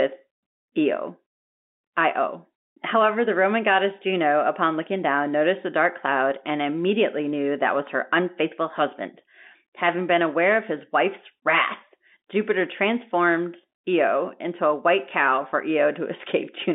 with Io. Io. However, the Roman goddess Juno, upon looking down, noticed the dark cloud and immediately knew that was her unfaithful husband. Having been aware of his wife's wrath, Jupiter transformed Io into a white cow for Io to escape